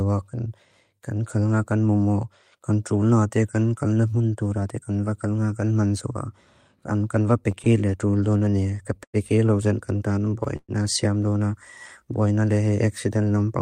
kan kan kálngákan mumo kan trúlnáatei kan kalná mun túraatei kan va kalngákan mansúba. Áni kan va pekéi le trúlnáni ka pekéi lózen kan tán bóina siamdóná bóina le hei éksidénlón